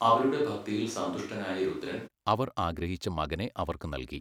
അവരുടെ ഭക്തിയിൽ സന്തുഷ്ടനായ രുദ്രൻ അവർ ആഗ്രഹിച്ച മകനെ അവർക്ക് നൽകി.